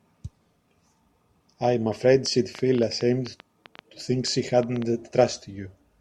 I'm afraid she'd feel ashamed to think she hadn't trusted you.